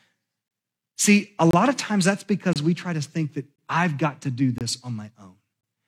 See, a lot of times that's because we try to think that I've got to do this on my own.